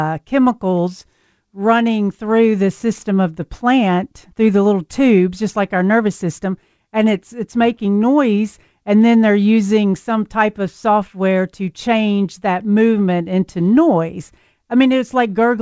chemicals running through the system of the plant through the little tubes, just like our nervous system, and it's it's making noise. And then they're using some type of software to change that movement into noise. I mean, it's like gurgling